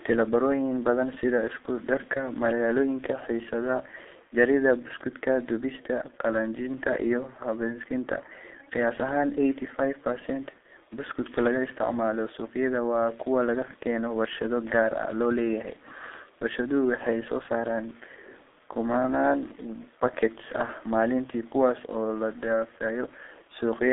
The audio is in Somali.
tillaabooyin badan sida isku-darka maaddooyinka, qasida, jaridda qaabka, dubista, qaboojinta, iyo baakaynta. Qiyaastii eighty five percent biscuits laga isticmaalo suuqyada waa kuwa laga keeno warshado gaar loo leeyahay. Warshaduhu waxay soo saaraan kumanaan packets ah maalintii, kuwaas oo loo dhoofiyo suuqyada